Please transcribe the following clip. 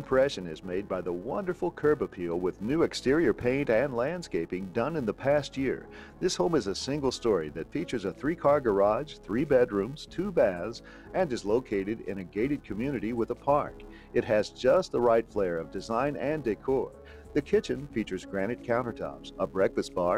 impression is made by the wonderful curb appeal with new exterior paint and landscaping done in the past year. This home is a single story that features a three car garage, three bedrooms, two baths, and is located in a gated community with a park. It has just the right flair of design and decor. The kitchen features granite countertops, a breakfast bar,